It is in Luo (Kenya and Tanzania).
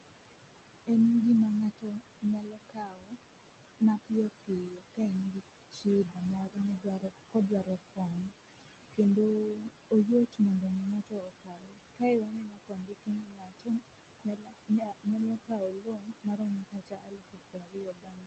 en gima ng'ato nyalo kawo mapiyopiyo ka en gi shida moro kodwaro kony, kendo oyot mondo omi ng'ato okawe, kae waneno kondik ni ng'ato nyalo kawo loan maromo kata alufu prariyo gang'wen.